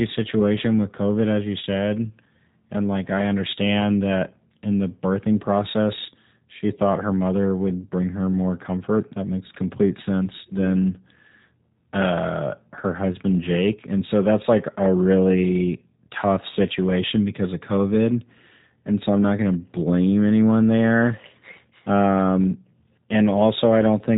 situation with COVID, as you said. And like, I understand that in the birthing process, she thought her mother would bring her more comfort. That makes complete sense than uh, her husband, Jake. And so that's like a really tough situation because of COVID. And so I'm not going to blame anyone there. Um, and also, I don't think